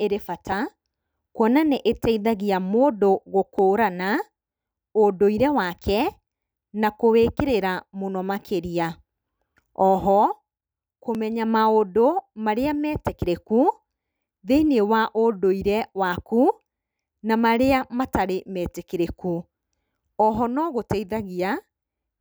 nĩĩrĩ bata, kuona nĩĩteithagia mũndũ gũkũrana ũndũire wake na kũwĩkĩrĩra mũno makĩria. O ho kũmenya maũndũ marĩa metĩkĩrĩku thĩiniĩ wa ũndũire waku na marĩa matarĩ metĩkĩrĩku. O ho nĩgũteithagia